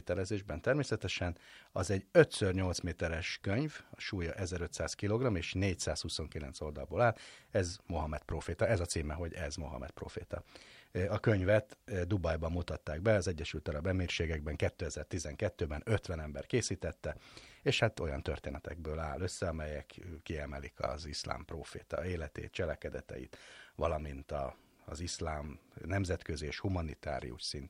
kivitelezésben természetesen. Az egy 5x8 méteres könyv, a súlya 1500 kg és 429 oldalból áll. Ez Mohamed Proféta, ez a címe, hogy ez Mohamed Proféta. A könyvet Dubajban mutatták be, az Egyesült Arab Emírségekben 2012-ben 50 ember készítette, és hát olyan történetekből áll össze, amelyek kiemelik az iszlám proféta életét, cselekedeteit, valamint a az iszlám nemzetközi és humanitárius szintén